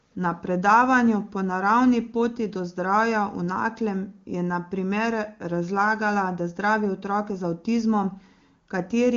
Na predavanju Po naravni poti do zdravja v Naklem je na primer razlagala, da zdravi otroke z avtizmom, katerih